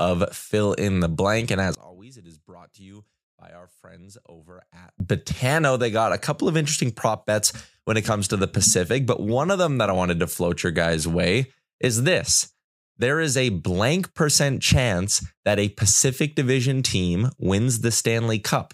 of Fill in the Blank. And as always, it is brought to you by our friends over at Betano. They got a couple of interesting prop bets when it comes to the Pacific, but one of them that I wanted to float your guys' way is this. There is a blank percent chance that a Pacific Division team wins the Stanley Cup